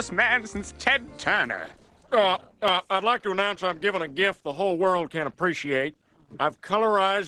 man since Ted Turner. Uh, uh, I'd like to announce I'm giving a gift the whole world can appreciate. I've colorized